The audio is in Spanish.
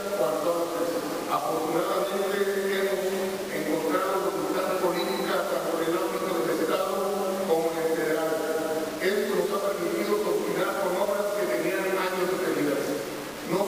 cuanto antes. Afortunadamente, hemos